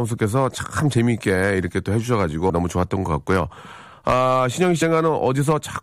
아나운서께서 참 재미있게 이렇게 또 해주셔가지고 너무 좋았던 것 같고요. 아, 신영일씨 언젠가는 어디서 자꾸